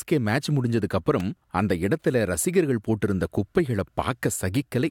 Match முடிஞ்சதுக்கு அப்புறம் அந்த இடத்துல ரசிகர்கள் போட்டிருந்த குப்பைகள பாக்க சகிக்கலை.